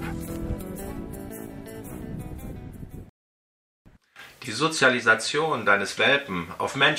die Sozialisation deines Welpen auf Menschen